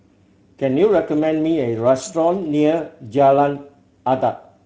can you recommend me a restaurant near Jalan Adat